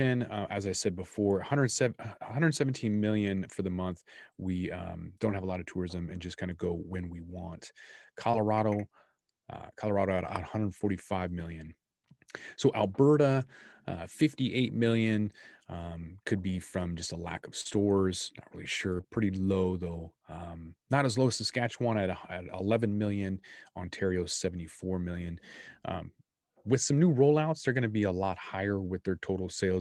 uh, as I said before, 107, 117 million for the month. We um, don't have a lot of tourism and just kind of go when we want. Colorado, uh, Colorado at 145 million. So Alberta, uh, 58 million um, could be from just a lack of stores. Not really sure. Pretty low though. Um, not as low as Saskatchewan at, at 11 million. Ontario 74 million. Um, with some new rollouts, they're going to be a lot higher with their total sales.